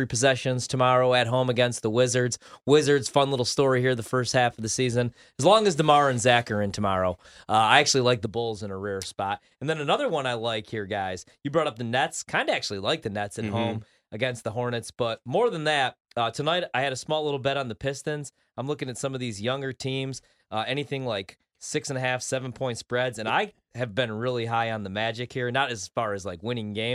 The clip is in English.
possessions tomorrow at home against the Wizards. Wizards, fun little story here the first half of the season. As long as DeMar and Zach are in tomorrow, uh, I actually like the Bulls in a rare spot. And then another one I like here, guys. You brought up the Nets. Kind of actually like the Nets at mm-hmm. home against the Hornets. But more than that, uh, tonight I had a small little bet on the Pistons. I'm looking at some of these younger teams. Uh, anything like six and a half, seven point spreads. And I have been really high on the Magic here, not as far as like winning games.